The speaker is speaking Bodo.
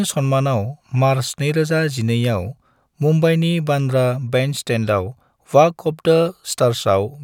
सन्मानाव मार्च 2012 आव मुंबाईनि बांद्रा बैंडस्टैंडआव वाक अफ द स्टार्सआव